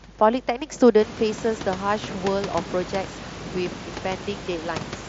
polytechnic student faces the harsh world of projects with impending deadlines